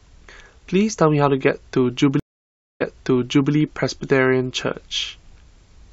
please tell me how to get to Jubilee Presbyterian Church